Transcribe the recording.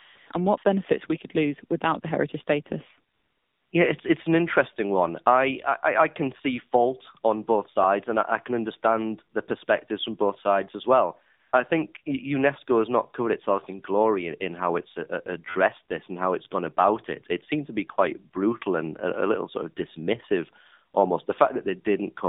and what benefits we could lose without the heritage status. Yeah, it's it's an interesting one. I I, I can see fault on both sides, and I, I can understand the perspectives from both sides as well. I think UNESCO has not covered itself in glory in, in how it's uh, uh, addressed this and how it's gone about it. It seemed to be quite brutal and a, a, little sort of dismissive almost. The fact that they didn't